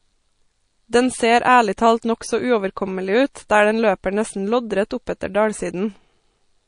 Den ser ærlig talt nokså uoverkommelig ut, der den løper nesten loddrett oppetter dalsiden.